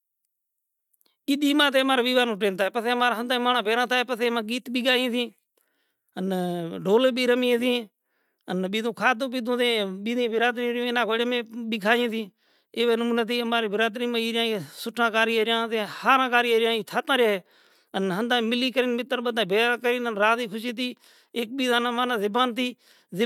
ای دن مارے تے امارو ویواہ نو ٹئم تھائے پسے ھمارا ھندا نا مانڑاں بھیگا تھائے پسے ایما گیت بھی گائیے سے انا ڈھول بھی رمیئے سے۔ ان بیجو کھادو پیدھو سے، بیجی برادری رئی انا گوریم بھی کھائیے سے۔ ایوا مونا تھی اماری برادری ما سوٹھا گاریہئے جھاں تھی ھر گاریہئے جائین تھاتا رھے ھے ان ھندہ ملی کرین متّر بدھا بھیگا کرین راجی خوشی تھی اک بیجا نا من زبان تھی